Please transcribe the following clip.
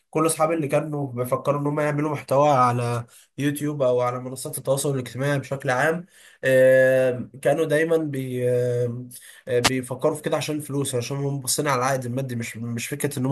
كل اصحابي اللي كانوا بيفكروا ان هم يعملوا محتوى على يوتيوب او على منصات التواصل الاجتماعي بشكل عام آم، كانوا دايما بي آم، آه، بيفكروا في كده عشان الفلوس عشان هم باصين على العائد المادي مش مش فكره ان